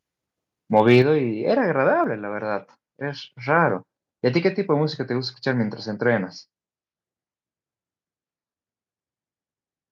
movido y era agradable, la verdad. Es raro. ¿Y a ti qué tipo de música te gusta escuchar mientras entrenas?